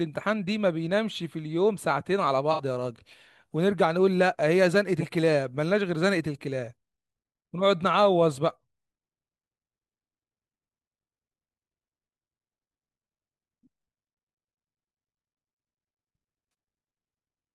الامتحان دي ما بينامش في اليوم ساعتين على بعض يا راجل ونرجع نقول لا هي زنقه الكلاب ملناش غير زنقه الكلاب ونقعد نعوز بقى